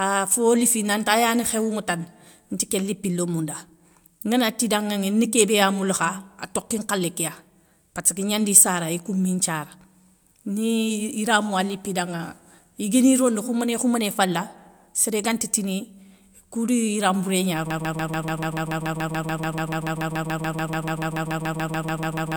kha fo lifi nanti ayani khéwou ŋa tane nti ké lipi lémou nda ngana ti danŋaŋé ni kébé ya moula kha atokhi nkhalé ké ya passké gnandi sara ikoumi nthiara ni yiramou ya lipi danŋa iguini rondi khoumbéné khoumbéné fala séré ganti tini koudi yiran mbouré gna